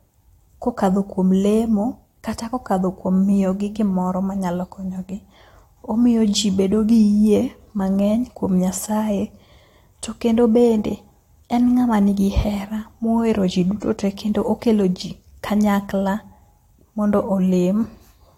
kokadho kuom lemo kata kokadho kuom miyogi gimoro manyalo konyogi. Omiyo ji bedo gi yie mang'eny kuom Nyasaye to kendo bende en ng'ama nigi hera mohero ji duto tee kendo okelo ji kanyakla mondo olem.